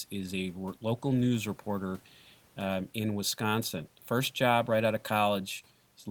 is a local news reporter um, in Wisconsin. First job right out of college, he's